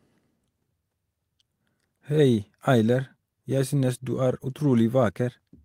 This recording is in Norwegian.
Hei Aylar, jeg synes du er utrolig vakker!